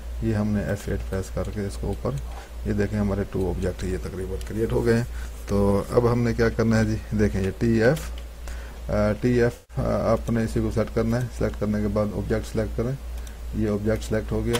ये हमने F eight press करके इसको ऊपर ये देखें हमारे टू ऑब्जेक्ट ये तकरीबन क्रिएट हो गए हैं तो अब हमने क्या करना है जी देखें ये टी एफ़ टी एफ आपने इसी को सेलेक्ट करना है सेलेक्ट करने के बाद ऑब्जेक्ट सेलेक्ट करें ये ऑब्जेक्ट सेलेक्ट हो गया